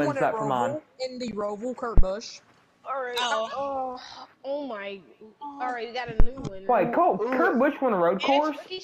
wins that from on. Indy Roval, Kurt Busch. Alright. Oh. oh. oh. my. Alright, we got a new one. Wait, Cole, Kurt Busch won a road course? It's Ricky